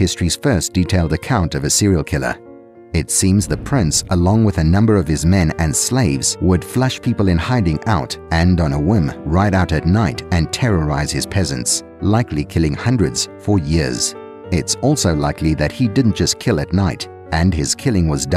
history's first detailed account of a serial killer, it seems the prince, along with a number of his men and slaves, would flush people in hiding out and, on a whim, ride out at night and terrorize his peasants, likely killing hundreds for years. It's also likely that he didn't just kill at night, and his killing was